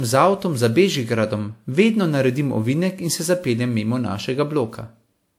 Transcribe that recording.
z avtom za Bežigradom, vedno naredim ovinek in se zapeljem mimo našega bloka.